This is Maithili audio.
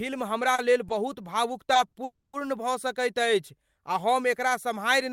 फिल्म हमरा लेल बहुत भावुकतापूर्ण भऽ सकैत अछि आ हम एकरा सम्हारि